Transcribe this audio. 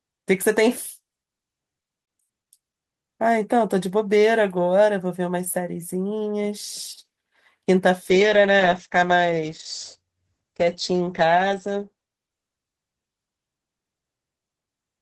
que que você tem? Ah, então, tô de bobeira agora, vou ver umas sériezinhas. Quinta-feira, né? Ficar mais quietinho em casa.